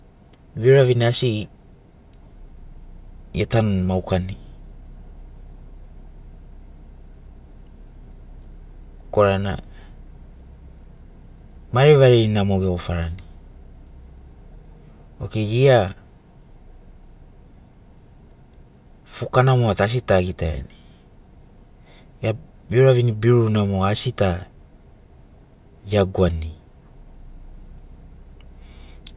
Veuravini asi getanu maukani korana marevarina mogo ge gofarani okei gia fukana moga tu asi ta gitaiani gia viuravini. biruruna moga asi ta iauguani